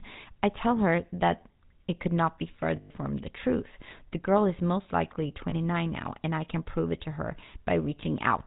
I tell her that it could not be further from the truth. The girl is most likely 29 now, and I can prove it to her by reaching out